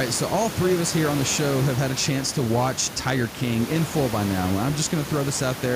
right, so all three of us here on the show have had a chance to watch Tiger King in full by now. I'm just going to throw this out there.